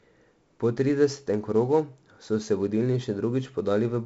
Po tridesetem krogu so se vodilni še drugič podali v